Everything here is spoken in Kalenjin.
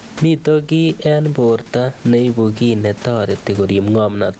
Mito kiy eng' porto neipu kiy ne tareti korip ng'omnatet